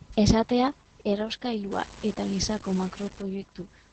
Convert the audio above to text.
Esatea errauskailua eta gisako makroproiektu